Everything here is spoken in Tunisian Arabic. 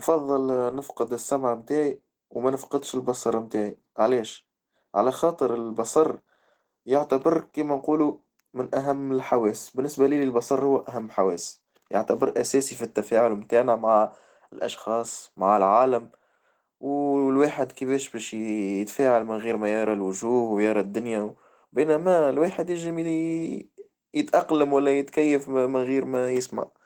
نفظل نفقد السمع متاعي، وما نفقدش البصرة نتاعي، علاش ؟ على خاطر البصر يعتبر كيما نقولو من أهم الحواس بالنسبة لي للبصر هو أهم حواس، يعتبر أساسي في التفاعل متاعنا مع الأشخاص مع العالم، والواحد كيفيش باش يتفاعل من غير ما يرى الوجوه ويرى الدنيا بينما الواحد يجم يتأقلم والا يتكيف من غير ما يسمع.